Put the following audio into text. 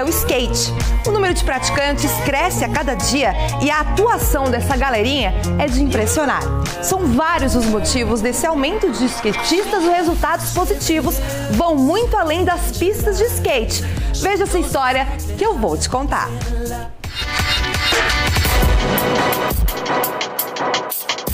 o skate. O número de praticantes cresce a cada dia e a atuação dessa galerinha é de impressionar. São vários os motivos desse aumento de skatistas e resultados positivos vão muito além das pistas de skate. Veja essa história que eu vou te contar.